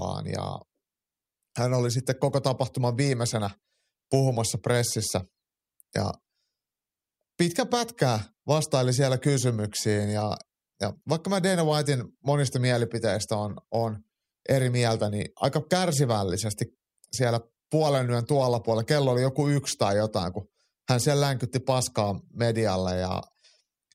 ja hän oli sitten koko tapahtuman viimeisenä puhumassa pressissä ja pitkä pätkää vastaili siellä kysymyksiin ja, ja vaikka mä Dana Whitein monista mielipiteistä on, on eri mieltä, niin aika kärsivällisesti siellä puolen yön tuolla puolella, kello oli joku yksi tai jotain, kun hän siellä länkytti paskaa medialle ja